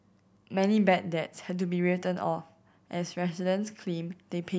many bad debts had to be written off as residents claim they paid